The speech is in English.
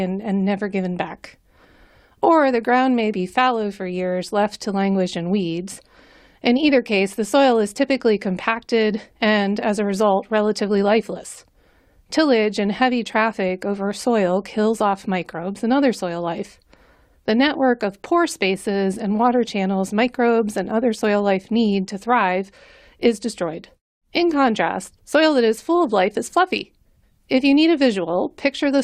and never given back. Or the ground may be fallow for years, left to languish in weeds. In either case, the soil is typically compacted and, as a result, relatively lifeless. Tillage and heavy traffic over soil kills off microbes and other soil life the network of pore spaces and water channels microbes and other soil life need to thrive is destroyed. In contrast, soil that is full of life is fluffy. If you need a visual, picture the